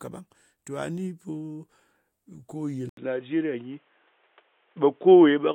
ka ɓang. To a ni ko, ko yil nigeria nyi, ɗo kowai ɓa